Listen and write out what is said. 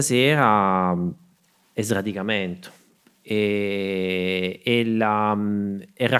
stasera mm, è sradicamento e, e, la, e mm,